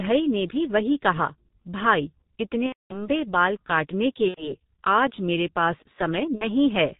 बढ़ई ने भी वही कहा, भाई, इतने लम्बे बाल काटने के आज मेरे पास समय नहीं है!